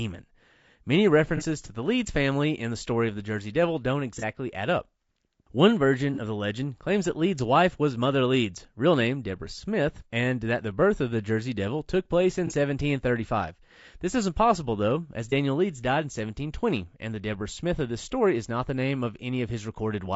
demon? Many references to the Leeds family in the story of the Jersey Devil don't exactly add up. One version of the legend claims that Leeds' wife was Mother Leeds, real name Deborah Smith, and that the birth of the Jersey Devil took place in 1735. This isn't possible, though, as Daniel Leeds died in 1720, and the Deborah Smith of this story is not the name of any of his recorded